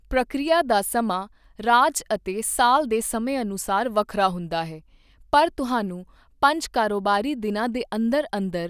ਪ੍ਰਕਿਰਿਆ ਦਾ ਸਮਾਂ ਰਾਜ ਅਤੇ ਸਾਲ ਦੇ ਸਮੇਂ ਅਨੁਸਾਰ ਵੱਖਰਾ ਹੁੰਦਾ ਹੈ, ਪਰ ਤੁਹਾਨੂੰ ਪੰਜ ਕਾਰੋਬਾਰੀ ਦਿਨਾਂ ਦੇ ਅੰਦਰ ਅੰਦਰ